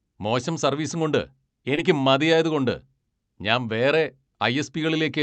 ,മോശം സർവീസും കൊണ്ട് എനിക്ക് മതിയായതുകൊണ്ട് ഞാൻ വേറെ ഐ.എസ്.പി.കളിലെക്ക്